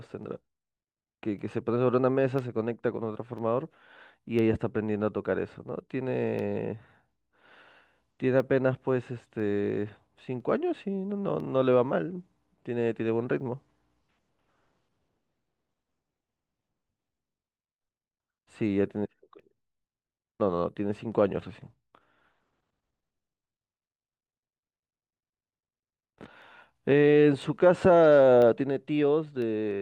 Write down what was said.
tendrá. Que, que se pone sobre una mesa, se conecta con otro formador y ella está aprendiendo a tocar eso, ¿no? Tiene, tiene apenas pues este 5 años y no, no, no le va mal, tiene, tiene buen ritmo. Sí, ya tiene cinco años. No, no, no, tiene cinco años recién. Eh, en su casa tiene tíos de,